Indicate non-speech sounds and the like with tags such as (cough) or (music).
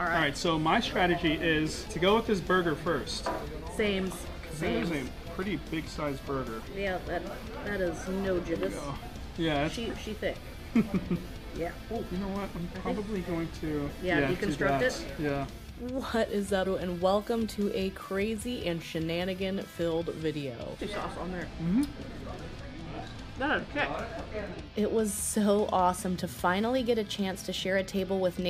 All right. All right, so my strategy is to go with this burger first. Same. Same. That is a pretty big size burger. Yeah, that that is no joke. this. Yeah. She, she thick. (laughs) yeah. Oh, you know what? I'm probably going to. Yeah, yeah deconstruct it? Yeah. What is up, Crew, and welcome to a crazy and shenanigan filled video. sauce on there. Mm -hmm. Oh, okay. It was so awesome to finally get a chance to share a table with